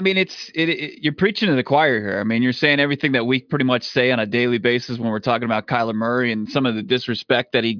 mean it's it, it, you're preaching to the choir here. I mean, you're saying everything that we pretty much say on a daily basis when we're talking about Kyler Murray and some of the disrespect that he